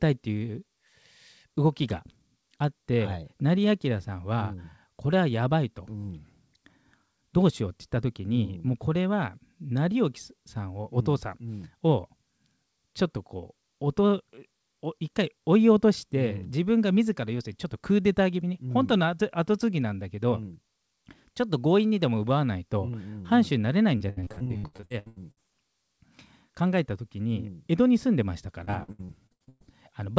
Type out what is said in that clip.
たいっていう動きがあって、成明さんは、これはやばいと。どうしようって言った時に、もうこれは成興さんをお父さんをちょっとこう音お一回追い落として、自分が自ら要するにちょっとクーデター気味に、本当の後継ぎなんだけど、ちょっと強引にでも奪わないと藩主になれないんじゃないかっていうことで、考えた時に、江戸に住んでましたから、あの